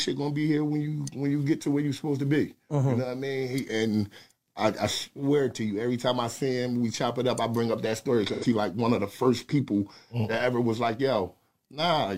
shit gonna be here when you when you get to where you're supposed to be. You mm-hmm. know what I mean? He, and I, I, swear to you, every time I see him, we chop it up. I bring up that story because he like one of the first people mm. that ever was like, yo, nah,